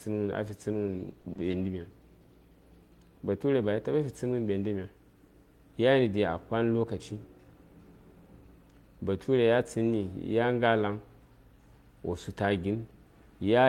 fi tsənghən ɓendəmiŋ bature ba wo tabafi tsənghən ɓendəmiŋ yani dai a kwan lokaci bature ya tsənni ya ngalaŋ wo sutə a gin aya